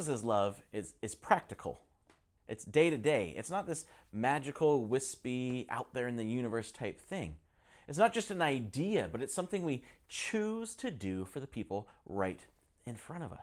love is, is practical. It's day to day. It's not this magical, wispy, out there in the universe type thing. It's not just an idea, but it's something we choose to do for the people right in front of